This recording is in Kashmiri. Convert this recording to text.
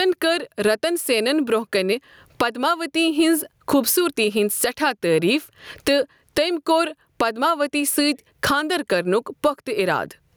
کٔر رَتن سیٚنَس برٛونٛہہ کنہِ پدماؤتی ہنٛزِ خوٗبصوٗرتی ہٕنٛز سٮ۪ٹھاہ تعٲریٖف، تہٕ تٔمۍ كوٚر پدماؤتی سۭتۍ خانٛدر کرنک پۄختہِ ارادٕ ۔